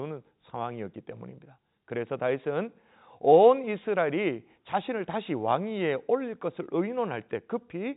모르는 상황이었기 때문입니다. 그래서 다윗은 온 이스라엘이 자신을 다시 왕위에 올릴 것을 의논할 때 급히